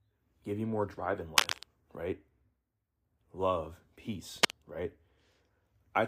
give you more drive in life, right? Love, peace, right? I